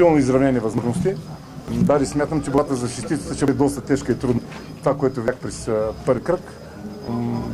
изравнени възможности. Даже смятам, че борбата за шестицата ще бъде доста тежка и трудна. Това, което видях през първия кръг,